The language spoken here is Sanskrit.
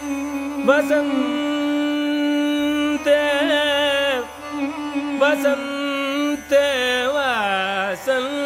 वसन्ते वसन्ति